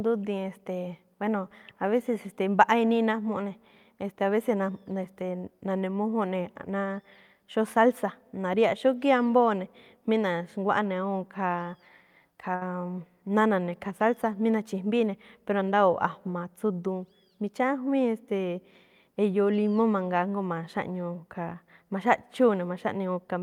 xdúdiin, ste̱e̱. Bueno, a veces, ste̱e̱, mbaꞌa inii najmuꞌ ne̱ꞌ, e̱ste̱e̱, a veces na- e̱ste̱e̱ na̱ne̱mújúnꞌ ne̱ náá xóo salsa. Na̱ríya̱ꞌ xúgíí ambóo ne̱, mí na̱xnguáꞌán ne̱ awúun khaa, khaa ná na̱ne̱ khaa salsa, mí na̱chi̱jmbíi ne̱, pero ndáwo̱o̱ a̱jma̱ atsú duun. mí chájwíin, este̱e̱, eyoo limóo mangaa jngó ma̱xáꞌñuu, khaa ma̱xáꞌchúu ne̱, ma̱xáꞌñuu